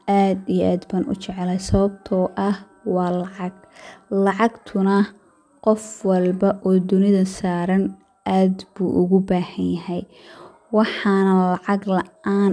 aad iyo aad baan ujeclahay sababto ah waa lacag, lacagtuna qof walbo oo dunidaan saaran aad buu ugu bahan yahay, waxaanan lacag laan